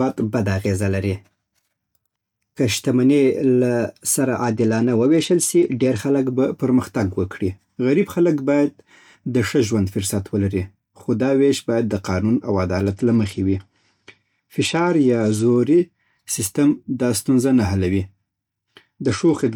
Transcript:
ثبات بده اغېزه لري. که شتمني له سره عادلانه وویشل سي، ډېر خلک به پرمختګ وکړي. غریب خلک باید د ښه ژوند فرصت ولري. خو دا ویش باید د قانون او عدالت له مخې وي. فشار یا زوری سیستم دا ستونزه نه حلوي. د ښو